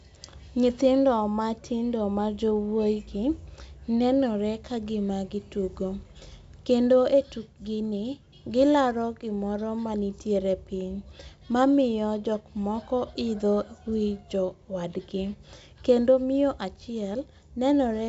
Nyithindo matindo ma jowuoyigi nenore ka gima gitugo, kendo etukgini, gilaro gimoro manitiere piny mamiyo jok moko idho wi jowadgi, kendo miyo achiel nenore